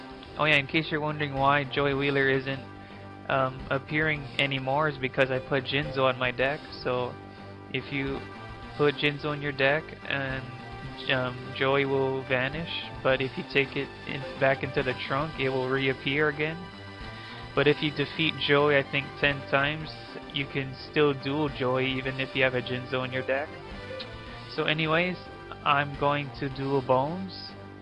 Oh yeah, in case you're wondering why Joey Wheeler isn't um, appearing anymore is because I put Jinzo on my deck. So if you put Jinzo on your deck, and um, Joey will vanish. But if you take it in, back into the trunk, it will reappear again. But if you defeat Joey, I think 10 times, you can still duel Joey even if you have a Jinzo in your deck. So anyways, I'm going to duel Bonz